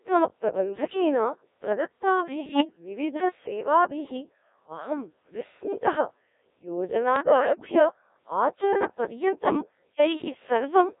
कार्यक्रमप्रबन्धकेन प्रदत्ताभिः विविधसेवाभिः अहं विस्मितः। योजनादारभ्य आचरणपर्यन्तं तैः सर्वं